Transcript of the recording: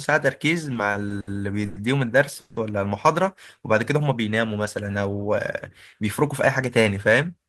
ساعة تركيز مع اللي بيديهم الدرس ولا المحاضرة وبعد كده هم بيناموا مثلا أو آه، بيفركوا في أي حاجة تاني فاهم؟